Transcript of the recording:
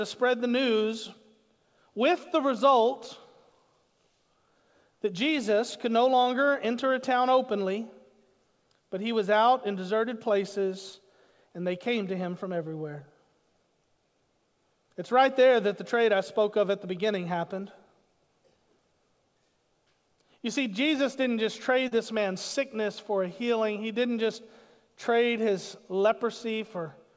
to spread the news, with the result that Jesus could no longer enter a town openly, but he was out in deserted places, and they came to him from everywhere. It's right there that the trade I spoke of at the beginning happened. You see, Jesus didn't just trade this man's sickness for a healing, he didn't just trade his leprosy for